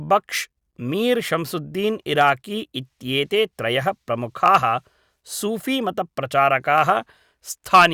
बक्श्, मीर् शम्सुद्दीन् इराकी इत्येते त्रयः प्रमुखाः सूफ़ीमतप्रचारकाः